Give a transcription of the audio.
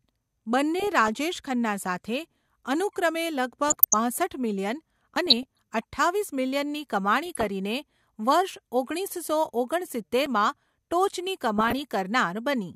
બંને રાજેશ ખન્ના સાથે, અનુક્રમે લગભગ પાંસઠ મિલિયન અને અઠ્ઠાવીસ મિલિયનની કમાણી કરીને વર્ષ ઓગણીસસો ઓગણસિત્તેરમાં ટોચની કમાણી કરનાર બની.